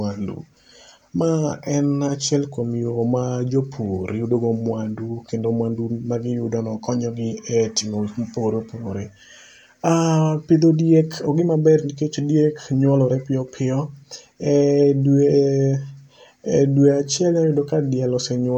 mwandu. Maa en achiel kuom yoo ma jopur yudogo mwandu kendo mwandu ma giyudoono konyogi e timo gikma opogore opogore. Pidho diek en gimaber nikech diek nyuolore piyopiyo e dwe e dwe achiel iboyudo ka diel osenyuol